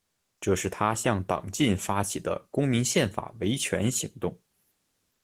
这是他向党禁发起的公民宪法维权行动。